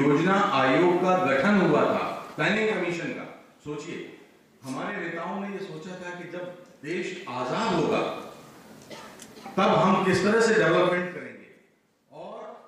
योजना आयोग का गठन हुआ था पहले कमीशन का सोचिए हमारे नेताओं ने यह सोचा था कि जब देश आजाद होगा तब हम किस तरह से डेवलपमेंट करेंगे और